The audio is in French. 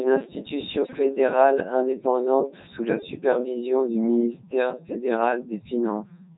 une institution fédérale indépendante sous la supervision du Ministère fédéral des Finances.